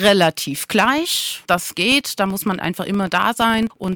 relativ gleich. Das geht, da muss man einfach immer da sein und